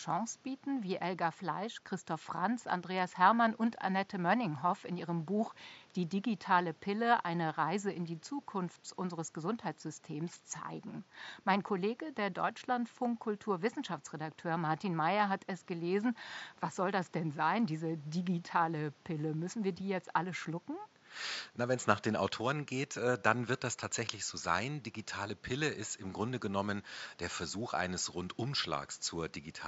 Chance bieten, wie Elga Fleisch, Christoph Franz, Andreas Hermann und Annette Mönninghoff in ihrem Buch Die digitale Pille, eine Reise in die Zukunft unseres Gesundheitssystems zeigen. Mein Kollege, der Deutschlandfunk Kulturwissenschaftsredakteur Martin Mayer, hat es gelesen. Was soll das denn sein, diese digitale Pille? Müssen wir die jetzt alle schlucken? Na, wenn es nach den Autoren geht, äh, dann wird das tatsächlich so sein. Digitale Pille ist im Grunde genommen der Versuch eines Rundumschlags zur